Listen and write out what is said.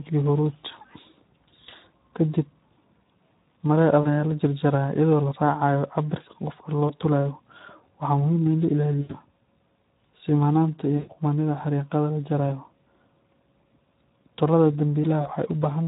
iyo huruud. Kadibna marada ayaa la jarjarayaa iyadoo la raacayo cabbirka qofka loo tolayo. Waxa muhiim ah in la ilaaliyo simanaanta iyo qummanida xariiqaha la jarayo. Tolaadda dambilaha waxa ay u baahan